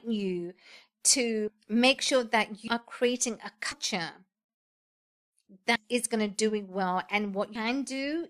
you to make sure that are creating a culture is going to do it well. And what can do